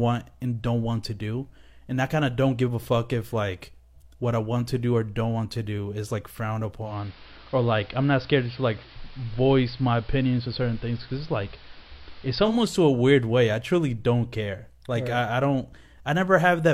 want and don't want to do, and I kind of don't give a fuck if like what I want to do or don't want to do is like frowned upon or like I'm not scared to like voice my opinions for certain things because it's like it's almost to a weird way. I truly don't care. Like right. I, I don't. I never have that